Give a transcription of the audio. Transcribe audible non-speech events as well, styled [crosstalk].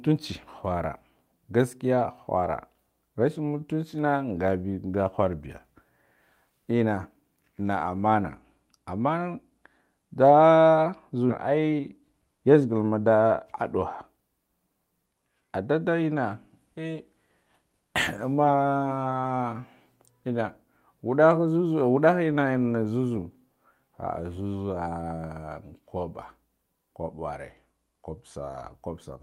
mutunci khara gaskiya khura rashen mutuncin ngabe nga khada biya, enna anna anumna amman da zadu to ai yazegola nda aduwa adalda enna e [hesitation] amma enna waddahi zuzu wudda enna zuzu ah zuzu hkabba kubba wore, kubsa kubsa kubsa